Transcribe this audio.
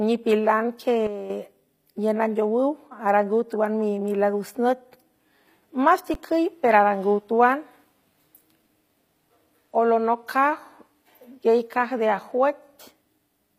nipilan uieien andeowüw arangüw tuan mimilagus nüt más ticüy per arangüw tuan olono ieicaj de